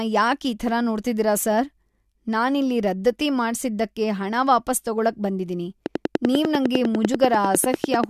ಯಾಕ್ ಈ ಥರ ನೋಡ್ತಿದೀರ ಸರ್? ನಾನಿಲ್ಲಿ ರದ್ದತಿ ಮಾಡ್ಸಿದ್ದಕ್ಕೆ ಹಣ ವಾಪಸ್‌ ತಗೊಳಕ್‌ ಬಂದಿದೀನಿ. ನೀವ್‌ ನಂಗೆ ಮುಜುಗರ‌, ಅಸಹ್ಯ